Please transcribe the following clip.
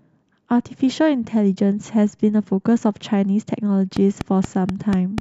artificial intelligence has been a focus of Chinese technologists for some time